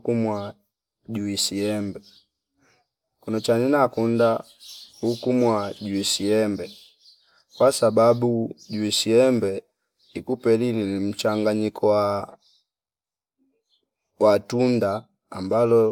kumwa juisi embe kuno chanena kunda ukumwa juisi embe kwa sababu juisi embe ikupe lili limchanganyiko wa tunda amabalo